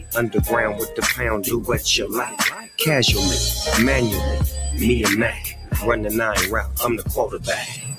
Underground with the pound, do what you like. Casually, manually, me and Mac. Run the nine route, I'm the quarterback.